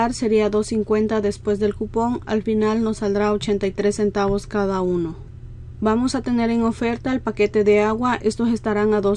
sería 2.50 después del cupón al final nos saldrá 83 centavos cada uno Vamos a tener en oferta el paquete de agua, estos estarán a